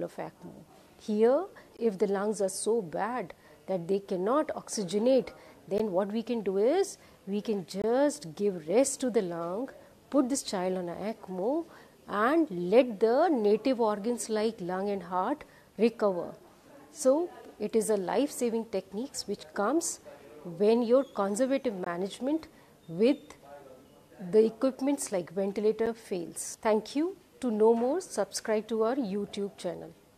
of ECMO. Here, if the lungs are so bad that they cannot oxygenate, then what we can do is we can just give rest to the lung, put this child on an ECMO and let the native organs like lung and heart recover. So, it is a life saving technique which comes when your conservative management with the equipments like ventilator fails. Thank you. To know more, subscribe to our YouTube channel.